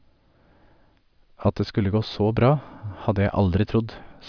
At det skulle gå så bra, hadde jeg aldri trodd,